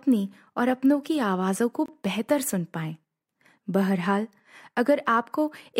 अपनी और अपनों की आवाज़ों को बेहतर सुन पाए बहरहाल अगर आपको